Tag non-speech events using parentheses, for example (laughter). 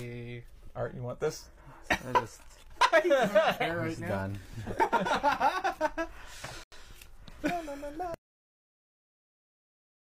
Art, you want this? I just. (laughs) I don't care right now. Done. (laughs)